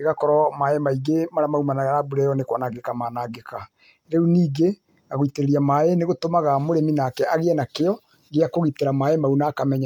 ĩgakorwa maĩ maingĩ marĩa maumanaga na mbura ĩyo nĩkwanangĩka manangĩka, rĩu ningĩ gũitĩrĩria maĩ mũrĩmi nake agĩe na kĩo ya kũgitĩra maĩ mau na akamenya